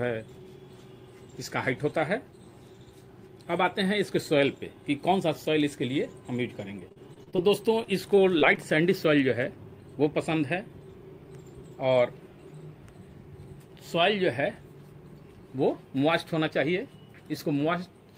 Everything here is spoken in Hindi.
है इसका हाइट होता है अब आते हैं इसके सॉयल पे कि कौन सा सॉयल इसके लिए हम यूज करेंगे तो दोस्तों इसको लाइट सैंडी सॉइल जो है वो पसंद है और सॉइल जो है वो मुआस्ट होना चाहिए इसको मुआस्ट